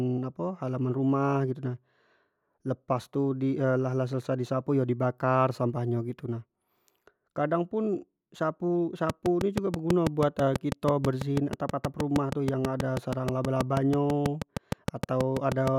apo halaman rumah itu nah, lepas tu lah- lah selesai di sapu yo di bakar sampah nyo tu nah, kadang pun sapu-sapu ni jugo beguno buat kito bersihin atap- atap rumah tu yang ado sarang laba- laba nyo, atau